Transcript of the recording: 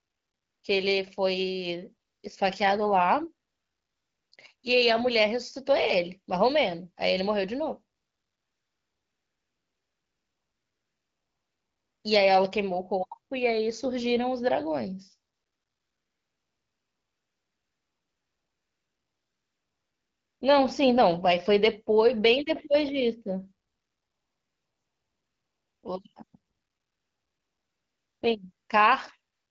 que ele foi esfaqueado lá. E aí a mulher ressuscitou ele, mais ou menos. Aí ele morreu de novo. E aí ela queimou o corpo e aí surgiram os dragões. Não, sim, não. Aí foi depois, bem depois disso. Bem, Car,